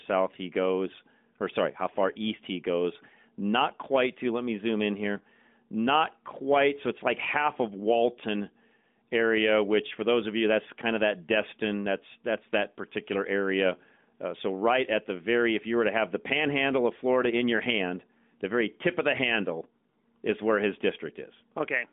south he goes, or sorry, how far east he goes not quite to, let me zoom in here. Not quite. So it's like half of Walton area, which for those of you, that's kind of that Destin. That's, that's that particular area. Uh, so right at the very, if you were to have the panhandle of Florida in your hand, the very tip of the handle is where his district is. Okay.